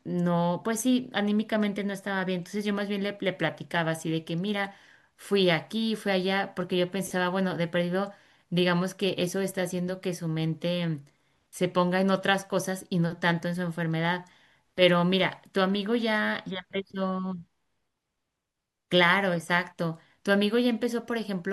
no, pues sí, anímicamente no estaba bien. Entonces yo más bien le, le platicaba así de que, mira, fui aquí, fui allá, porque yo pensaba, bueno, de perdido, digamos que eso está haciendo que su mente mm, se ponga en otras cosas y no tanto en su enfermedad. Pero mira, tu amigo ya, ya empezó, claro, exacto. Tu amigo ya empezó, por ejemplo,